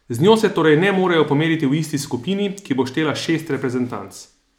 Z njo se torej ne morejo pomeriti v isti skupini, ki bo štela šest reprezentanc.